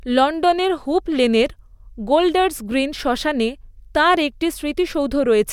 লন্ডনের হুপ লেনের Golders Green শ্মশানে তাঁর একটি স্মৃতিসৌধ রয়েছে।